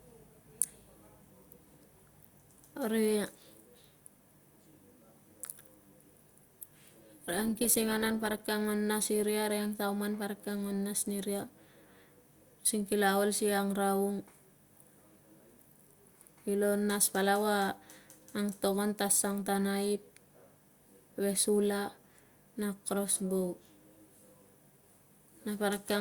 ri ang kis nganan parik kia nuan nas iria ri ang taumal parik kia nguan nas niria using kila ol si angraung kilo nas palau a ng togon ta sang ta naip ve sula na krosbow na parik kia